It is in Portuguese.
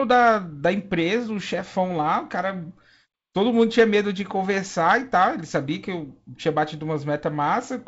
da, da empresa, o chefão lá, o cara. Todo mundo tinha medo de conversar e tal. Ele sabia que eu tinha batido umas metas massa,